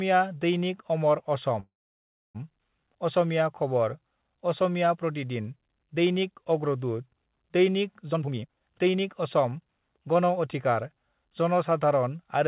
Dainik Amar Asom, Asomiya Khabar, Asomiya Pratidin, Dainik Agradoot, Dainik Janambhumi, Dainik Asam, Gana Adhikar, Jansadharan